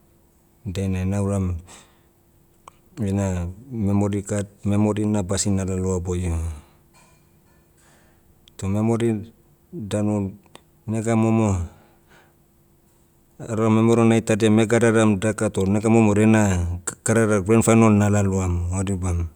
Dainai nauram, ina, memory card, memory na basi nalaloa boio. Toh memory, danu, nega momo, ara memero naitadiam gadaram daka toh nega momorea na kk- kadara grand final nalaloam, o dibam.